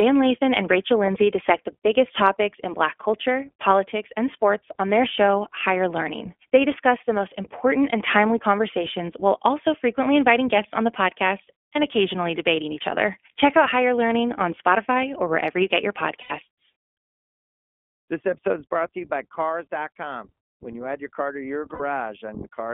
Van Lathan and Rachel Lindsay dissect the biggest topics in Black culture, politics, and sports on their show, Higher Learning. They discuss the most important and timely conversations while also frequently inviting guests on the podcast and occasionally debating each other. Check out Higher Learning on Spotify or wherever you get your podcasts. This episode is brought to you by Cars.com. When you add your car to your garage on